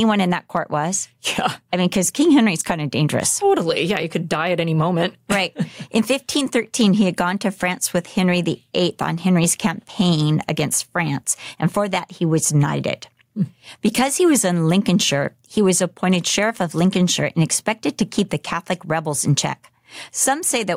anyone in that court was. Yeah. I mean, because King Henry's kind of dangerous. Totally. Yeah, you could die at any moment. right. In 1513, he had gone to France with Henry VIII on Henry's campaign against France, and for that, he was knighted. Hmm. Because he was in Lincolnshire, he was appointed sheriff of Lincolnshire and expected to keep the Catholic rebels in check. Some say that